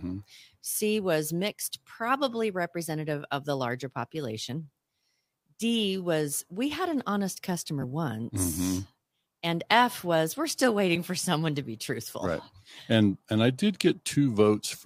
Mm-hmm. C was mixed, probably representative of the larger population. D was we had an honest customer once. Mm-hmm. And F was we're still waiting for someone to be truthful. Right. And and I did get two votes for